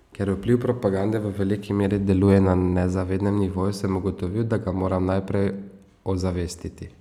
Ker vpliv propagande v veliki meri deluje na nezavednem nivoju, sem ugotovil, da ga moram najprej ozavestiti.